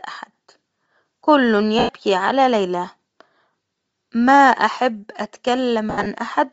احد، كل يبكي على ليلاه، ما أحب أتكلم عن أحد